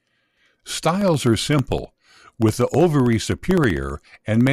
Styles are simple, with the ovary superior, and